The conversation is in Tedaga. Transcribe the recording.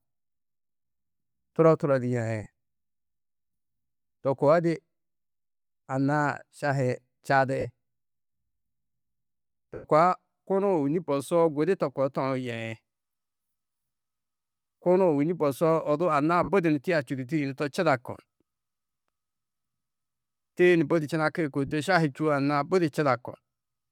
turo turo du yeĩ to koo di anna-ã šahi-ĩ čadi. To koa kunu ôwonni bosoo gudi to koo toũ yeĩ, kunu ôwonni bosoo odu anna-ã budi ni tia čûditi yunu to čidaku tii ni budi činaki koî to šahi čûwo anna-ã budi čidaku